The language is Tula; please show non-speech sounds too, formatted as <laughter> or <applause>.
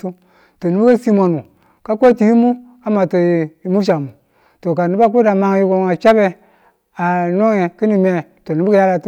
to nibu kasi mwannu ka kwatu yimu ka matu <hesitation> muchammu to ka nuba kweda ma yikonge a chabe, a nonge ki̱ni me to nibu kiyaratinu